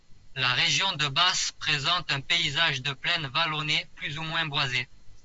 La région de Basses présente un paysage de plaines vallonnées plus ou moins boisées.